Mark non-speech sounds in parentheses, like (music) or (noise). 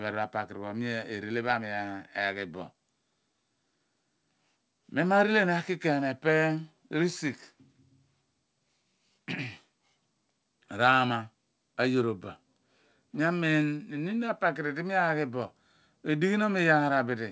epheypho apakiri pho ani arele erele pho ami aghi bo mi ma arele ni ken aki epe risigh (noise) raama eyoroba amin iniin apaiari di mi aghi bo edighinom iyaar abidi